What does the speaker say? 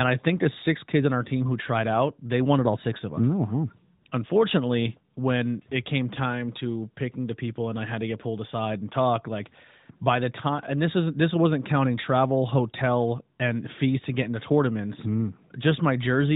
and I think the six kids on our team who tried out. They wanted all six of us. Mm-hmm. Unfortunately, when it came time to picking the people and I had to get pulled aside and talk, like by the time and this is this wasn't counting travel, hotel, and fees to get into tournaments. Mm. Just my jerseys